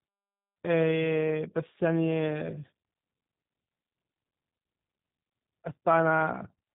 آه، بس يعني آه، أصل أنا